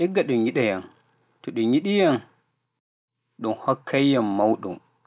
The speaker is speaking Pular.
Yiɗeede walla hormeede ɓuri moƴƴude? Ngam ɗume?